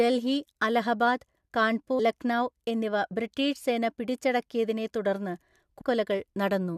ഡൽഹി, അലഹബാദ്, കാൺപൂർ, ലക്നൌ എന്നിവ ബ്രിട്ടീഷ് സേന പിടിച്ചടക്കിയതിനെ തുടർന്ന് കൂട്ടക്കൊലകൾ നടന്നു.